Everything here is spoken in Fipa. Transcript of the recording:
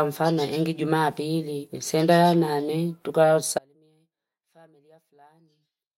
mfano hengi juma apili. Senda yane, tuka usasalimiye